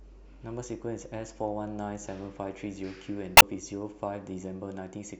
Number sequence IS S four one nine seven five three Zero Q and birth IS Zero five December nineteen sixty